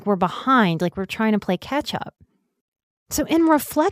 we're behind, like we're trying to play catch up. So, in reflecting,